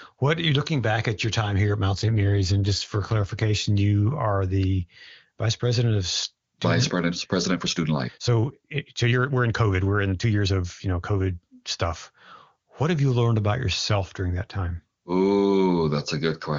What are you looking back at your time here at Mount St. Mary's? And just for clarification, you are the vice president of student- vice president, president for student life. So, so you're we're in COVID. We're in two years of you know COVID stuff. What have you learned about yourself during that time? Oh, that's a good